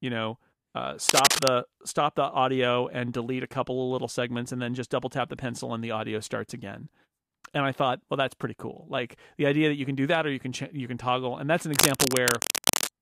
you know uh, stop the stop the audio and delete a couple of little segments and then just double tap the pencil and the audio starts again and i thought well that's pretty cool like the idea that you can do that or you can ch- you can toggle and that's an example where